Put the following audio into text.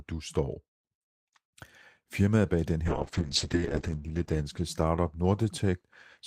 du står. Firmaet bag den her opfindelse, det er den lille danske startup Nordetect,